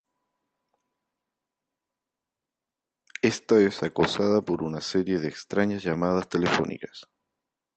Esta es acosada por una serie de extrañas llamadas telefónicas.